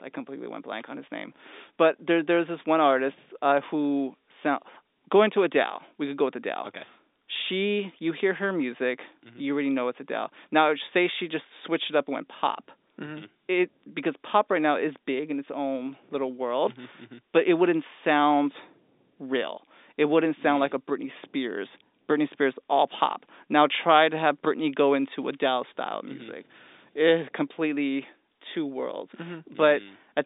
I completely went blank on his name. But there, there's this one artist uh, who sound go into Adele. We could go with Adele. Okay. She, you hear her music, mm-hmm. you already know it's Adele. Now, say she just switched it up and went pop. Mm-hmm. mm-hmm. It because pop right now is big in its own little world, mm-hmm, mm-hmm. but it wouldn't sound real. It wouldn't sound like mm-hmm. a Britney Spears. Britney Spears all pop. Now try to have Britney go into Adele style music. It completely two worlds. Mm-hmm. But mm-hmm. at